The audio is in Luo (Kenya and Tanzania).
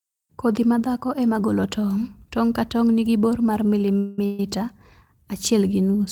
Kodhi ma dhako ema golo tong'. Tong' ka tong' nigi bor mar milimetro achiel gi nus.